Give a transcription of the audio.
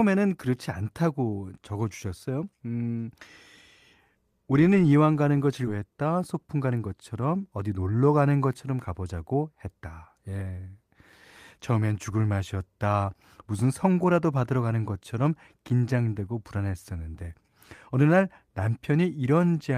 처음에는 그렇지 않다고 적어주셨어요. 음, 우리는 이왕 가는 거 즐겁게 했다. 소풍 가는 것처럼 어디 놀러 가는 것처럼 가보자고 했다. 예. 처음엔 죽을 맛이었다. 무슨 선고라도 받으러 가는 것처럼 긴장되고 불안했었는데 어느 날 남편이 이런 제안을